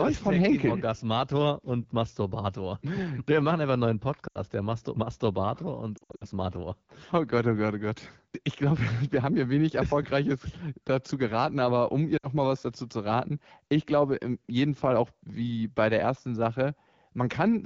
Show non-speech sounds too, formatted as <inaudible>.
Neu von Henkel. Orgasmator und Masturbator. Wir machen einfach einen neuen Podcast, der Mastur Masturbator und Orgasmator. Oh Gott, oh Gott, oh Gott. Ich glaube, wir haben ja wenig Erfolgreiches <laughs> dazu geraten, aber um ihr nochmal was dazu zu raten, ich glaube in jedem Fall auch wie bei der ersten Sache, man kann